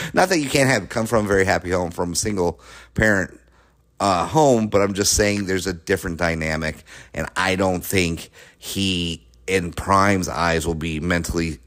that you can't have come from a very happy home from a single parent uh, home, but I'm just saying there's a different dynamic. And I don't think he, in Prime's eyes, will be mentally